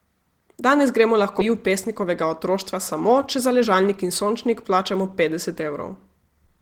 Danes gremo lahko zaliv pesnikovega otroštva samo, če za ležalnik in sončnik plačamo petdeset evrov.